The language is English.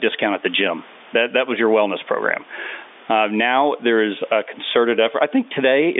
discount at the gym. That that was your wellness program. Uh, now there is a concerted effort. I think today is